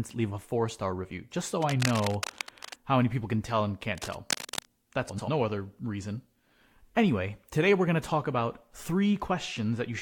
leave a four star review, just so I know how many people can tell and can't tell. That's all. No other reason. Anyway, today we're going to talk about three questions that you should